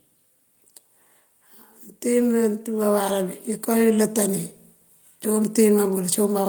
Bëëntíim biwímbi baawárábí, iko iyi mëëlëëtani cíiwun mëëntiimáayël cíiwun